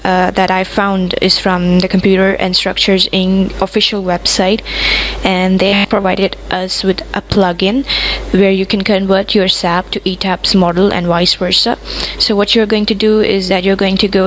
uh, that I found is from the Computer and Structures Inc official website and they have provided us with a plugin where you can convert your SAP to ETABS model and vice versa. So what you're going to do is that you're going to go